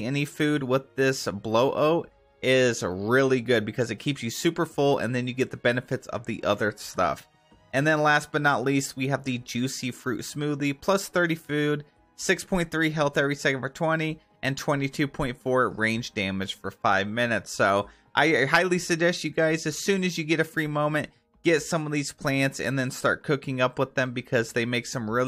any food with this bloat oat is really good because it keeps you super full and then you get the benefits of the other stuff. And then last but not least, we have the Juicy Fruit Smoothie, plus 30 food, 6.3 health every second for 20, and 22.4 range damage for 5 minutes. So I highly suggest you guys, as soon as you get a free moment, get some of these plants and then start cooking up with them because they make some really